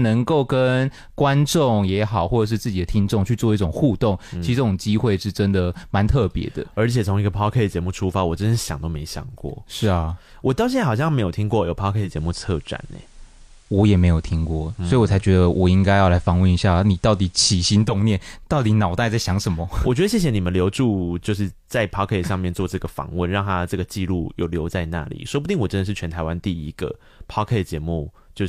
能够跟观众也好，或者是自己的听众去做一种互动，其实这种机会是真的蛮特别的。而且从一个 p o c t 节目出发，我真是想都没想过。是啊，我到现在好像没有听过有 p o c t 节目策展诶。我也没有听过，所以我才觉得我应该要来访问一下你到底起心动念，到底脑袋在想什么。我觉得谢谢你们留住，就是在 Pocket 上面做这个访问，让他这个记录有留在那里。说不定我真的是全台湾第一个 Pocket 节目，就